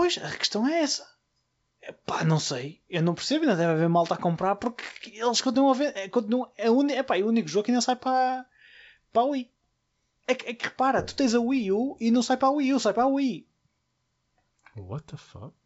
Pois, a questão é essa. Pá, não sei. Eu não percebo, ainda deve haver malta a comprar porque eles continuam a ver. É, continuam, é, un... é, pá, é o único jogo que ainda sai para, para a Wii. É que, é que repara, tu tens a Wii U e não sai para a Wii U, sai para a Wii. What the fuck?